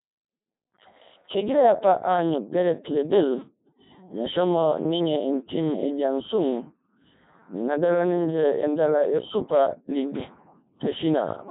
kegirai apa aanyu gareth le Bale meshomo ninye entim e Jiansung nadala ninje endala e supa lig techina